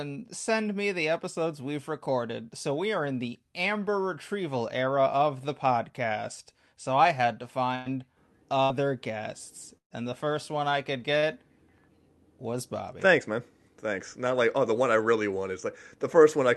send me the episodes we've recorded. So, we are in the Amber retrieval era of the podcast. So, I had to find other guests. And the first one I could get was Bobby. Thanks, man thanks. Not like oh, the one I really want is like the first one I